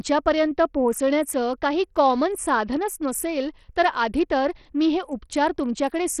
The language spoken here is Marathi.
तुमच्यापर्यंत पोहोचण्याचं काही कॉमन साधनच नसेल, तर आधी तर मी हे उपचार तुमच्याकडे